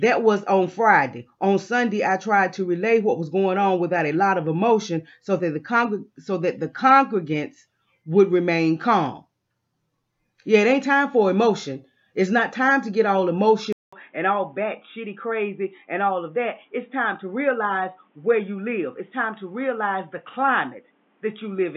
that was on Friday. On Sunday, I tried to relay what was going on without a lot of emotion so that the, so that the congregants would remain calm. Yeah, it ain't time for emotion. It's not time to get all emotional and all bat shitty crazy and all of that. It's time to realize where you live. It's time to realize the climate that you live